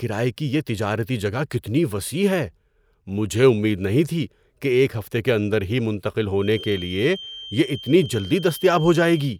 کرایہ کی یہ تجارتی جگہ کتنی وسیع ہے۔ مجھے امید نہیں تھی کہ ایک ہفتے کے اندر ہی منتقل ہونے کے لیے یہ اتنی جلدی دستیاب ہو جائے گی!